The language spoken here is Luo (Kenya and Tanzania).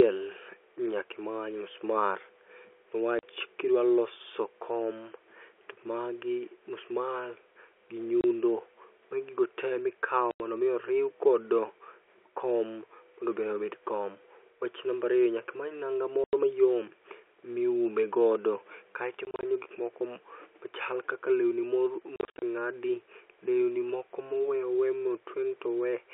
ni nyakimany musmar niwach kidwa loso kom to magi musmar gi nyundo. Magi gigo te mikawo mondo mi oriw godo kom mondo be obed kom. Wach nambariyo nyakimany nanga moro mayom miume godo kaetimanyo gikmoko machal kaka lewni moseng'adi. Lewni moko mowe owe motweng' towe,